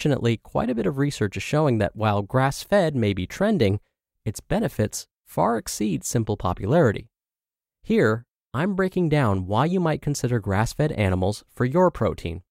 Fortunately, quite a bit of research is showing that while grass fed may be trending, its benefits far exceed simple popularity. Here, I'm breaking down why you might consider grass fed animals for your protein,